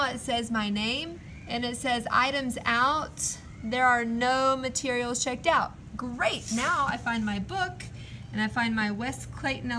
it says my name and it says items out. There are no materials checked out. Great, now I find my book and I find my West Clayton